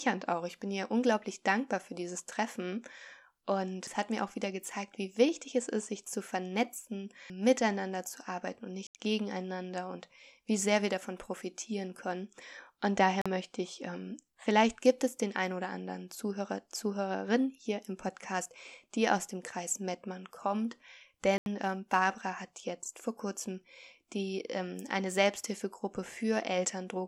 auch. Ich bin ihr unglaublich dankbar für dieses Treffen und es hat mir auch wieder gezeigt, wie wichtig es ist, sich zu vernetzen, miteinander zu arbeiten und nicht gegeneinander und wie sehr wir davon profitieren können. Und daher möchte ich, ähm, vielleicht gibt es den ein oder anderen Zuhörer, Zuhörerin hier im Podcast, die aus dem Kreis Mettmann kommt, denn ähm, Barbara hat jetzt vor kurzem die ähm, eine Selbsthilfegruppe für Eltern